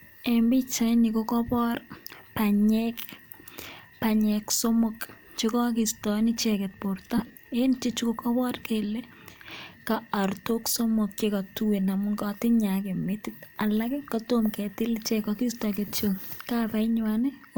En pichaini ko kobor banyek, banyek somok chekokistoen icheket borto en ichechu ko kobor kelee ko ortok somok chekotuen amun kotinye akee metit alak kotom ketil ichek kokisto kityok kabainywan